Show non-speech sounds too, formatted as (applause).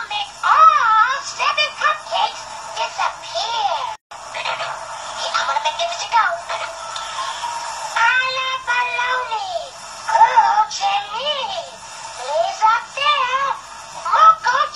make all seven cupcakes disappear. (laughs) Elmo the Magnificent, go. (laughs)